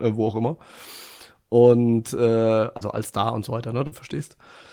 äh, wo auch immer. Und, äh, also als Star und so weiter, ne, du verstehst.